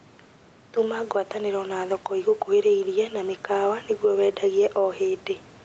Tuma ngwatanĩro na thoko igũkuhĩrĩirie na mĩkawa nĩguo wendagie o hĩndĩ